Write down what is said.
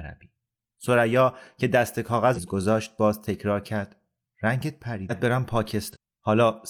عربی سریا که دست کاغذ گذاشت باز تکرار کرد رنگت پریده برم پاکستان حالا